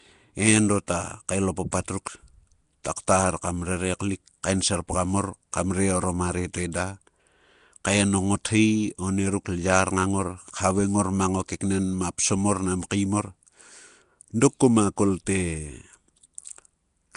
he. eda t akael o papat ruk. Ta ktar kam rere kli, taken serpgam mor, kam kam re orom a re to eda. tkaen o ngothei onie ruk lyar nagng ngor. khavaeng ngor mang o keknen. nma psom mor. nam kaim mor. Dok koma kolte